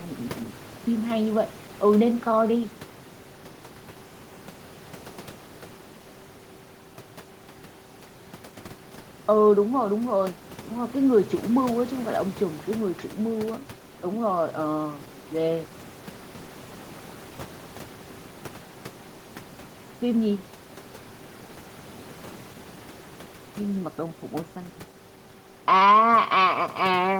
phim hay như vậy ừ nên coi đi ừ đúng rồi đúng rồi đúng rồi cái người chủ mưu á chứ không phải là ông trùm cái người chủ mưu á đúng rồi ờ ghê phim gì phim gì mặc đồng phục màu xanh à à à à